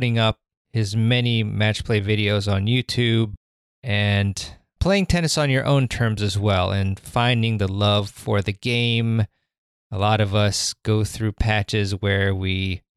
up his many match play videos on YouTube and playing tennis on your own terms as well and finding the love for the game. A lot of us go through patches where we